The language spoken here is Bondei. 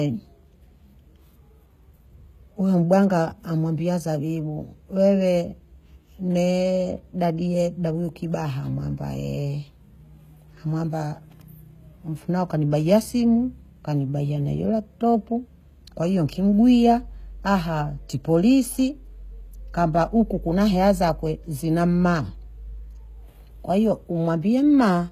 huyo mbwanga a- amwambia zabibu wewe neee dadie dahuyu kibaha amwamba, amwamba mfunao kanibaiya simu, kanibaiya na hiyo laptopu, kwa hiyo nkimgwiya aha ti polisi kamba huku kuna heya zakwe zina mma, kwa hiyo umwambie mma,